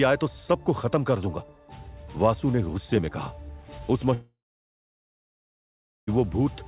आए तो सबको खत्म कर दूंगा वासु ने गुस्से में कहा उस मशाल वो भूत